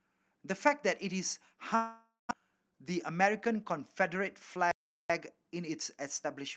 the fact that it is hung the American Confederate flag in its establishment